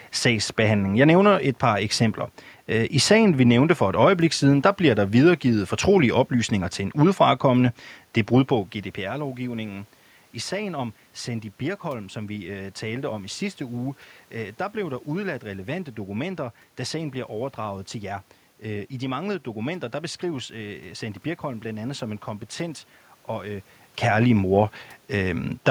sagsbehandlingen. Jeg nævner et par eksempler. Øh, I sagen, vi nævnte for et øjeblik siden, der bliver der videregivet fortrolige oplysninger til en udefrakommende. Det er brud på GDPR-lovgivningen. I sagen om Sandy Birkholm, som vi øh, talte om i sidste uge, øh, der blev der udladt relevante dokumenter, da sagen bliver overdraget til jer Øh, I de manglede dokumenter, der beskrives øh, Sandy Birkholm blandt andet som en kompetent og øh, kærlig mor. Øh, der